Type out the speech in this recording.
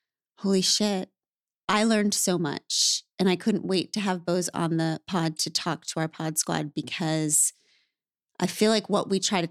Holy shit, I learned so much and I couldn't wait to have Boz on the pod to talk to our pod squad because I feel like what we try to